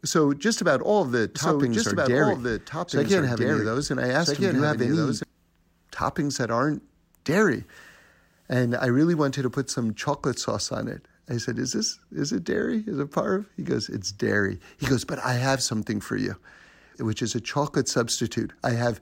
so just about all the toppings are dairy. So I can't have any of those. And I asked him, Do you have any toppings that aren't dairy? and I really wanted to put some chocolate sauce on it. I said, "Is this is it dairy? Is it parve?" He goes, "It's dairy." He goes, "But I have something for you, which is a chocolate substitute. I have